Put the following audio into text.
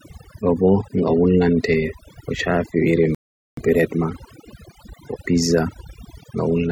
Ko jowii hite wawde toaster so bartan mo